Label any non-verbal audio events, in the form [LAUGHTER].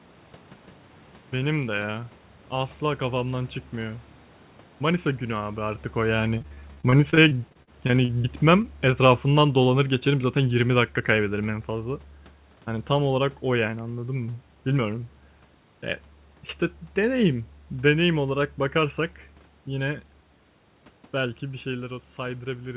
[LAUGHS] Benim de ya. Asla kafamdan çıkmıyor. Manisa günü abi artık o yani. Manisa'ya yani gitmem etrafından dolanır geçerim zaten 20 dakika kaybederim en fazla. Hani tam olarak o yani anladın mı? Bilmiyorum. E, işte deneyim. Deneyim olarak bakarsak yine belki bir şeyler saydırabiliriz